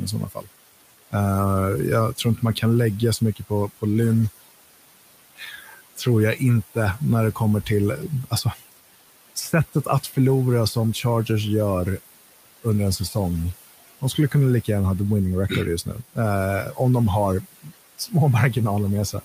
i sådana fall. Uh, jag tror inte man kan lägga så mycket på, på Lynn. Tror jag inte när det kommer till, alltså, sättet att förlora som Chargers gör under en säsong. De skulle kunna lika gärna ha the winning record just nu. Eh, om de har små marginaler med sig.